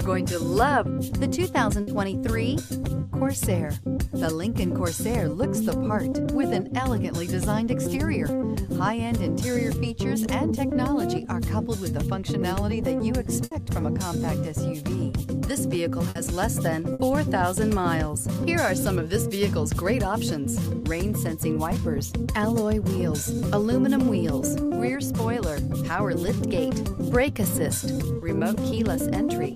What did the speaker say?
going to love the 2023 Corsair. The Lincoln Corsair looks the part with an elegantly designed exterior. High-end interior features and technology are coupled with the functionality that you expect from a compact SUV. This vehicle has less than 4,000 miles. Here are some of this vehicle's great options. Rain sensing wipers, alloy wheels, aluminum wheels, rear spoiler, power lift gate, brake assist, remote keyless entry,